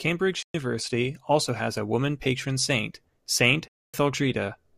Cambridge University also has a woman patron saint, Saint Etheldreda.